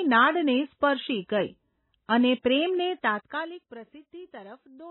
નાડને સ્પર્શી ગઈ અને પ્રેમને તાત્કાલિક પ્રસિદ્ધિ તરફ